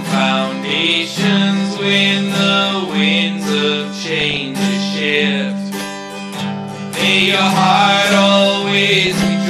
foundations when the winds of change shift. May your heart always be